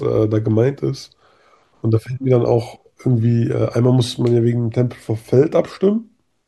äh, da gemeint ist. Und da fällt mir dann auch irgendwie, äh, einmal musste man ja wegen dem Tempel vor Feld abstimmen